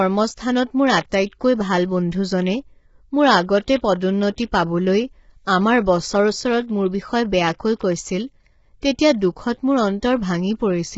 কৰ্মস্থানত মোৰ আটাইতকৈ ভাল বন্ধুজনে মোৰ আগতে পদোন্নতি পাবলৈ আমাৰ বছৰ ওচৰত মোৰ বিষয়ে বেয়াকৈ কৈছিল তেতিয়া দুখত মোৰ অন্তৰ ভাঙি পৰিছিল।